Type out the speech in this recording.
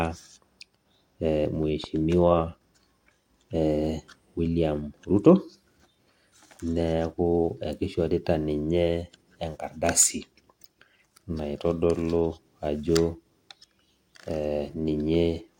mweshimiwa william ruto akishorita ninche naotodolu ajo ninye